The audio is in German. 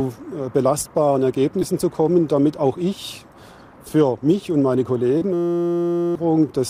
äh, belastbaren Ergebnissen zu kommen, damit auch ich für mich und meine Kollegen Bevölkerung das